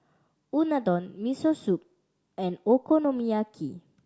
Unadon Miso Soup and Okonomiyaki